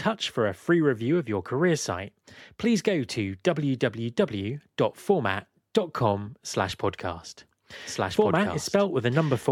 touch for a free review of your career site, please go to www.4mat.com slash podcast. 4mat is spelt with a number